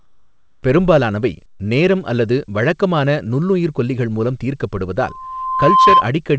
பெரும்பாலானவை, நேரம் அல்லது வழக்கமான நுண்ணுயிர்க்கொல்லிகள் மூலம் தீர்க்கப்படுவதால், கல்ச்சர் அடிக்கடி